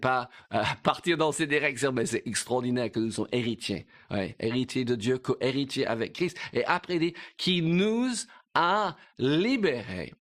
pas euh, partir dans ces directions, mais c'est extraordinaire que nous sommes héritiers. Ouais, héritiers de Dieu, co-héritiers avec Christ. Et après, il dit, qui nous a libérés